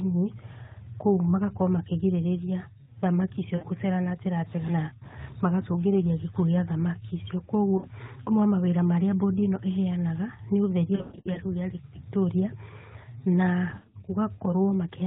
thĩinĩ magakorwo makĩrigĩrĩria thamaki icio na njĩra njega magacũnngĩrĩria gĩkuo gĩa thamaki ici, kwoguo kumana na mawĩra marĩa mbondi ĩno ĩheanaga nĩ ũtheria wa iria rĩu rĩa Lake Victoria na magakorwo makĩheana